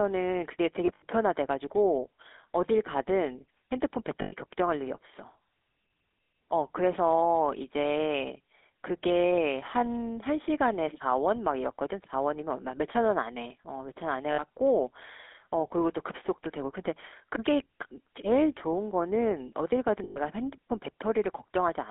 그게 되게 보편화돼가지고, 어딜 가든 핸드폰 배터리 걱정할 일이 없어. 어, 그래서 이제 그게 한, 한 시간에 4원 막 이렇거든? 4원이면 얼마? 몇천 원 안 해. 어, 몇천 원 안 해갖고, 어, 그리고 또 급속도 되고. 근데 그게 그- 제일 좋은 거는 어딜 가든 내가 핸드폰 배터리를 걱정하지